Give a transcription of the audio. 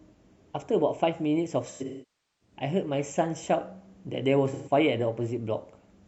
after was five minutes of searching I heard my son shout that there was fire at the opposite block